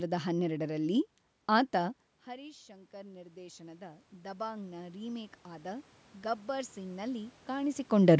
ಹನ್ನೆರಡರಲ್ಲಿ, ಆತ ಹರೀಶ್ ಶಂಕರ್ ನಿರ್ದೇಶನದ ದಬಾಂಗ್‌ನ ರೀಮೇಕ್ಆದ ಗಬ್ಬರ್ ಸಿಂಗ್‌ನಲ್ಲಿ ಕಾಣಿಸಿಕೊಂಡರು.